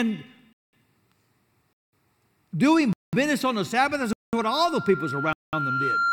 doing business on the Sabbath is what all the peoples around them did.